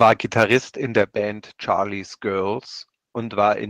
war Gitarrist in der Band „Charley’s Girls“ und war in